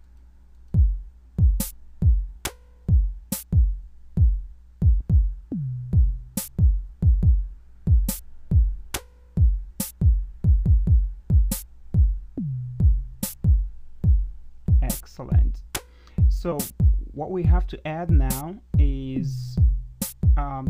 Excellent. So what we have to add now is um,